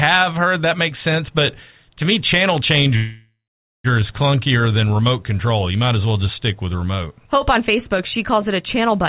have heard that makes sense, but to me, channel changer is clunkier than remote control. You might as well just stick with remote. Hope on Facebook, she calls it a channel